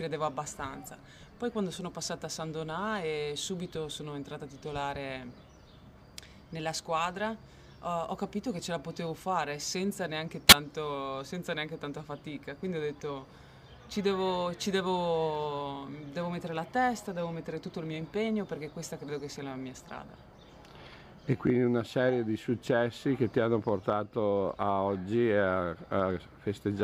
credevo abbastanza. Poi quando sono passata a San Donà e subito sono entrata titolare nella squadra, Ah, ho capito che ce la potevo fare senza neanche, tanto, senza neanche tanta fatica, quindi ho detto ci, devo, ci devo, devo mettere la testa, devo mettere tutto il mio impegno perché questa credo che sia la mia strada e quindi una serie di successi che ti hanno portato a oggi e a, a, festeggiare